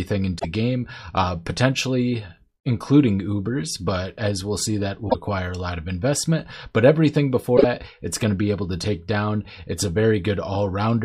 everything into game. Uh, potentially, including Ubers, but as we'll see, that will require a lot of investment. But everything before that, it's going to be able to take down. It's a very good all rounder